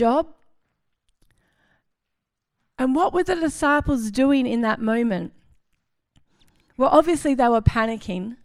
job? And what were the disciples doing in that moment? Well, obviously, they were panicking,